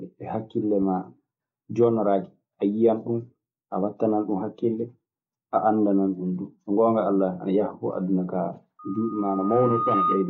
ɗe hakkille maa jooɗnoraaki a yiyan ɗun, a waɗtanan ɗun hakkille, a anndanan ɗun du. So ngoonga Alla ana yaha fuu aduna kaa, duuɓi maa ana mawna fuu ana ɓeydoo